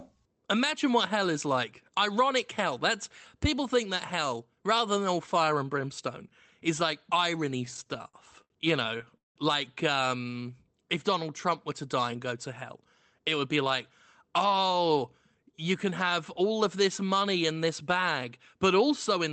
Imagine what hell is like. Ironic hell. That's people think that hell, rather than all fire and brimstone, is like irony stuff. You know, like um, if Donald Trump were to die and go to hell, it would be like, oh, you can have all of this money in this bag, but also